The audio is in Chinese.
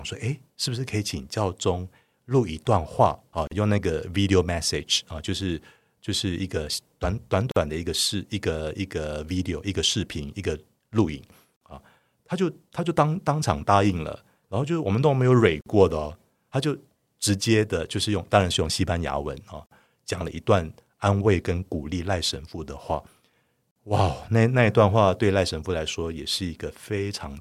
说，哎，是不是可以请教宗录一段话啊，用那个 video message 啊，就是。就是一个短短短的一个视一个一个 video 一个视频一个录影啊，他就他就当当场答应了，然后就是我们都没有蕊过的哦，他就直接的就是用当然是用西班牙文啊，讲了一段安慰跟鼓励赖神父的话。哇，那那一段话对赖神父来说也是一个非常